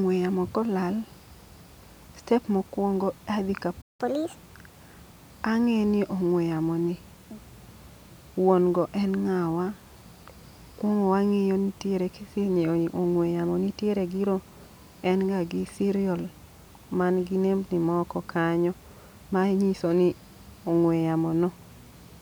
yamo kolal, step mokwongo adhi ka polis ang'e ni ong'we yamo ni wuon go en ng'awa. Kuong'o wang'iyo nitiere kise nyiiewo ong'we yamo nitiere zero en ga gi siriol ma gi nembni moko kanyo manyiso ni ong'we yamo no